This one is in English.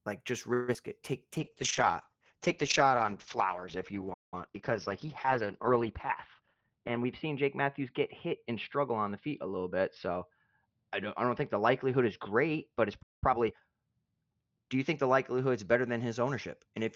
Like just risk it. Take take the shot. Take the shot on Flowers if you want, because like he has an early path, and we've seen Jake Matthews get hit and struggle on the feet a little bit. So I don't I don't think the likelihood is great, but it's probably do you think the likelihood is better than his ownership? And if